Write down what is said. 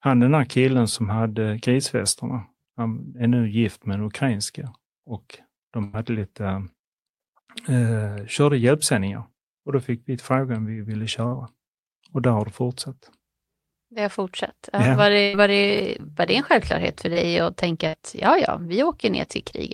hann den här killen som hade grisvästarna han är nu gift med en ukrainska och de hade lite, eh, körde hjälpsändningar. Och då fick vi frågan vi ville köra. Och där har det fortsatt. Det har fortsatt. Ja, var, det, var, det, var det en självklarhet för dig att tänka att ja, ja, vi åker ner till kriget